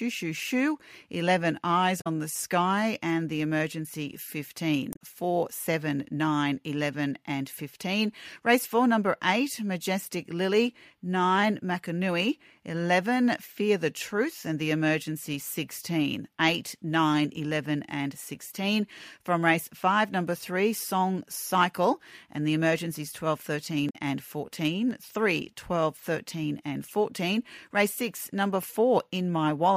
Shoo Shoo, 11 Eyes on the Sky, and the emergency 15. 4, 7, 9, 11, and 15. Race 4, number 8 Majestic Lily, 9 Makanui, 11 Fear the Truth, and the emergency 16. 8, 9, 11, and 16. From race 5, number 3 Song Cycle, and the emergencies 12, 13, and 14. 3, 12, 13, and 14. 15. Race 6, number 4, In My Wallet,